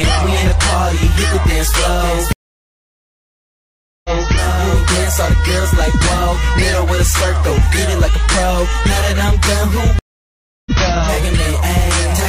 We in the party, hit the dance floor When we dance, all the girls like, whoa Middle with a circle, eat it like a pro Now that I'm done, who go? Tagging me, ayy,